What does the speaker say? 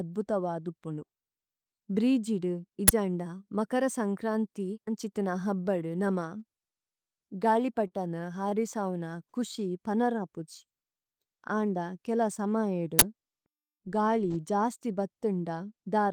അദബി� അദബിതവാദിപനം ബിരിജിഡി ഇജാണഡാ മകരസാംഗരാനതി മനചിതനാ ഹബഡി നമാ ഗാലിപടാന ഹാരിസാനാ കഉ� ആണഡാ കിലാ സമായഡി ഗാലി ജാസതി ബകതിംഡാ ദാരക